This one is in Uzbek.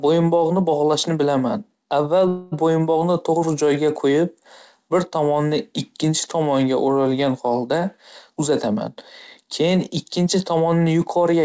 bo'yinbog'ni bog'lashni bilaman. Avval bo'yinbog'ni to'g'ri joyga qo'yib, bir tomonini ikkinchi tomonga o'ralgan holda uzataman. Keyin, ikkinchi tomonni yuqoriga